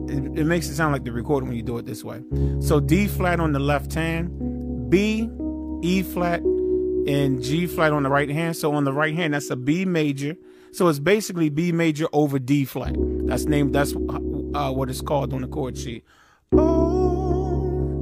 it, it makes it sound like the recording when you do it this way. So D flat on the left hand, B, E flat, and G flat on right hand. So on the right hand, that's a B major. So it's basically B major over D flat. That's named. That's uh, what it's called on the chord sheet. Oh.